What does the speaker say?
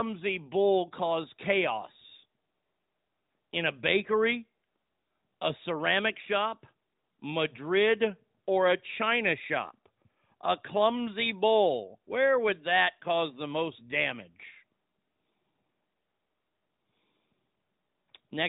clumsy bull cause chaos? In a bakery, a ceramic shop, Madrid, or a china shop, a clumsy bull, where would that cause the most damage? Next